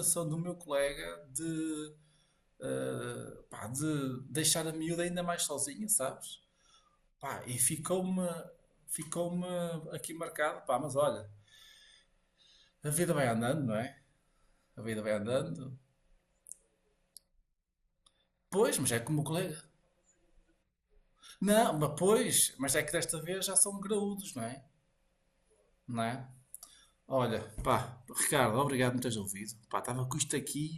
do meu colega de. pá, de deixar a miúda ainda mais sozinha, sabes? Pá, e ficou-me ficou-me aqui marcado, pá, mas olha, a vida vai andando, não é? A vida vai andando. Pois, mas é como o colega. Não, mas pois, mas é que desta vez já são graúdos, não é? Não é? Olha, pá, Ricardo, obrigado por me teres ouvido. Pá, estava com isto aqui,